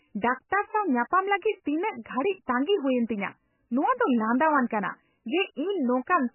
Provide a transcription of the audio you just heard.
Doctor ᱥᱟᱣ ᱧᱟᱯᱟᱢ ᱞᱟᱹᱜᱤᱫ ᱛᱤᱱᱟᱹᱜ ᱜᱷᱟᱹᱲᱤᱡ ᱛᱟᱸᱜᱤ ᱦᱩᱭᱮᱱ ᱛᱤᱧᱟᱹ ! "ᱱᱚᱶᱟ ᱫᱚ ᱞᱟᱸᱫᱟᱣᱟᱱ ᱠᱟᱱᱟ ᱡᱮ ᱤᱧ ᱱᱚᱝᱠᱟᱱ